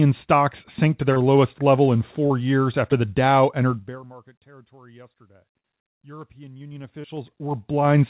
stocks sank to their lowest level in four years after the Dow entered bear market territory yesterday. European Union officials were blindsided